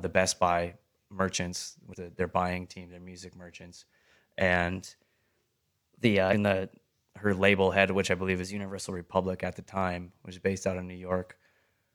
the Best Buy merchants, which the their buying team, their music merchants, and the uh, even the her label head, which I believe is Universal Republic at the time, was based out of New York.